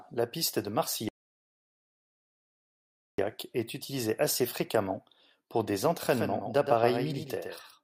la piste de Marcillac est utilisée assez fréquemment pour des entrainements d'appareils militaires.